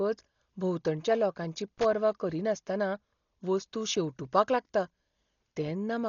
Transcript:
भोंवतणच्या लोकांची पर्वा करिनासतना वस्तू शेंवटूपाक लागता तेन्ना